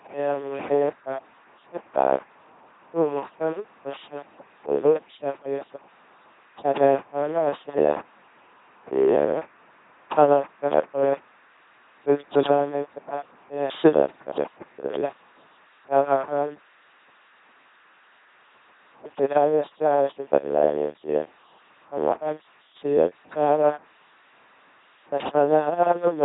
ayaa muhiim ah si aad si hufan ugu shaqeyso. Taleefan casri ah iyo qalab kale oo elektiroonig ah ayaa sidoo kale faa'iido leh, gaar ahaan haddii aad isticmaasho barnaamijyo ama codsiyo gaar ah. Xirfadaha aad u